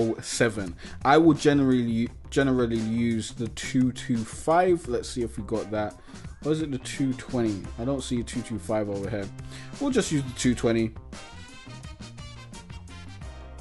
207 i will generally generally use the 225 let's see if we got that or is it the 220 i don't see a 225 over here we'll just use the 220